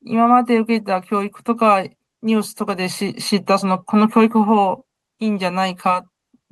今まで受けた教育とか、ニュースとかでし知った、その、この教育法、いいんじゃないか。